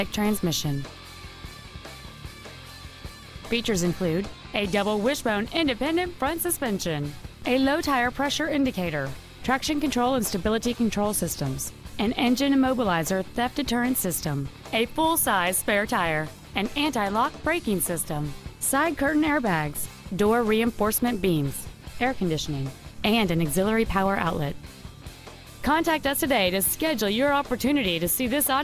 transmission. Features include a double wishbone independent front suspension, a low tire pressure indicator, traction control and stability control systems, an engine immobilizer theft deterrent system, a full-size spare tire, an anti-lock braking system, side curtain airbags, door reinforcement beams, air conditioning, and an auxiliary power outlet. Contact us today to schedule your opportunity to see this